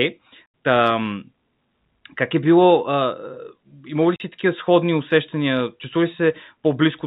Та, как е било, а, ли си такива сходни усещания? Чувствува ли се по-близко